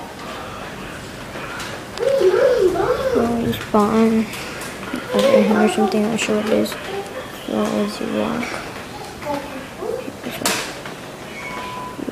over here or something, I'm not sure what it is. Well, as you walk,